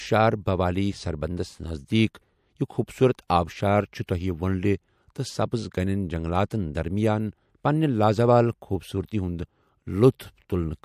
آبٕشار بھوالی سربندس نزدیٖک یہِ خوٗبصوٗرت آبٕشار چُھ تۄہہِ وٕنٛلہِ تہٕ سَبٕز گَنیٚن جنٛگلاتن درمِیان پنٕنہِ لازَوال خوٗبصوٗرتی ہُنٛد لُطُف تُلنہٕ